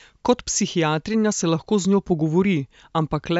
Kot psihiatrinja se lahko z njo pogovori, ampak